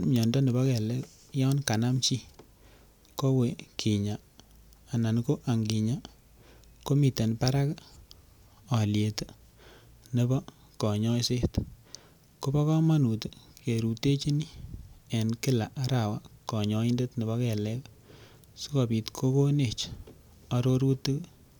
miondo nepo kelek yan kanam chi ko ui kinya anan ko anginya ko miten parak aliet nepo kanyaiset. Ko pa kamanut ke rutechini en kila arawa kanyaindet nepo kelek asikopit ko konech arorutik